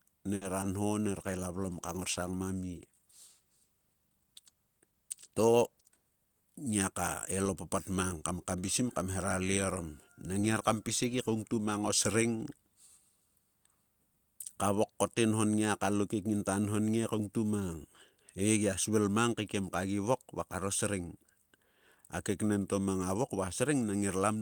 nera nho ner kael a vlom ka ngorsang ma mie. To ngia ka el o papat mang kam kabisim kam hera lei orom. Nang ngior kam pis he gi koungtu mang o sreng, ka vok ko te nho nngia, kalo keek nginta nho nngia koungtu mang, he gia svil mang kaikiem ka gi vok va karo sreng. A keknen to mang a vok va a sreng nang nger la